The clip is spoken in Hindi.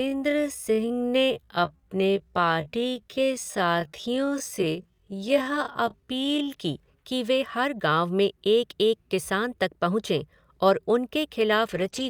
सिंह ने अपने पार्टी के साथियों से यह अपील की कि वे हर गांव में एक एक किसान तक पहुँचें और उनके खिलाफ़ रची जा रही बड़ी साजिश के बारे में उन्हें